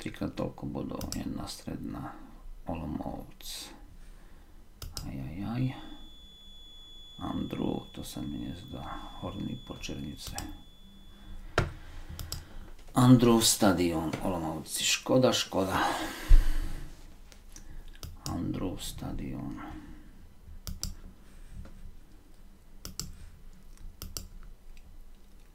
Trikrát toľko bodov, jedna stredná, Olomouc. Ajajaj. Aj, Andru, to sa mi nezdá, horný počernice. Andró Stadion, Olomovci, Škoda, škoda. Andró Stadion.